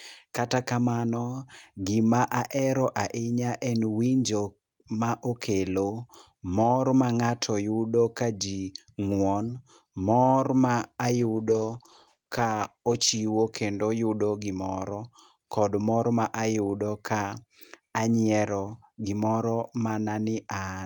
Kata kamano gima ahero go ahinya en winjo ma okelo, mor ma ng'ato yudo kaji ng'won, mor ma ayudo ka ochiwo kendo oyudo gimoro, kod mor ma ayudo ka anyiero. Gimoro mana ni an